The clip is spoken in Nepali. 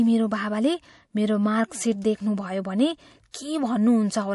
मेरो बाबाले मेरो मार्कसिट देख्नुभयो भने के भन्नुहुन्छ